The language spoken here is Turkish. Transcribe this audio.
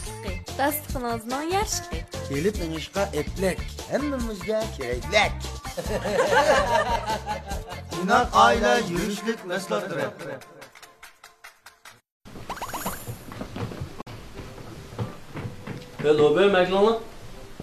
shatliqi, dastig'imizning yaxshiki. Kelib inishqa eplak. Hammamizga keraklak. inan aile yürüyüşlük məsləhətdir. Hello, ben McDonald.